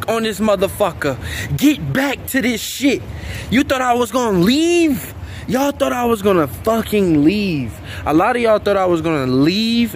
on this motherfucker. Get back to this shit. You thought I was gonna leave? Y'all thought I was gonna fucking leave. A lot of y'all thought I was gonna leave